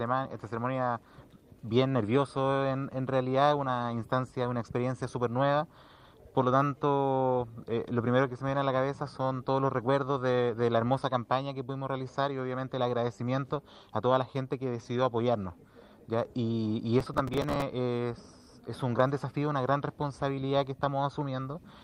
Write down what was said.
ceremonia, esta ceremonia bien nervioso en, en realidad, una instancia, una experiencia súper nueva por lo tanto, eh, lo primero que se me viene a la cabeza son todos los recuerdos de, la hermosa campaña que pudimos realizar y obviamente el agradecimiento a toda la gente que decidió apoyarnos. Y, eso también es, un gran desafío, una gran responsabilidad que estamos asumiendo